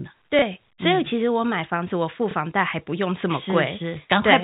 能。对，所以其实我买房子，我付房贷还不用这么贵，赶快